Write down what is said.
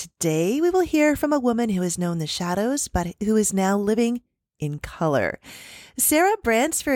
today we will hear from a woman who has known the shadows, but who is now living in color. Sarah Bransford